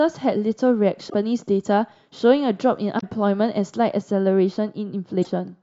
had little reaction Japanese data showing a drop in unemployment and slight acceleration in inflation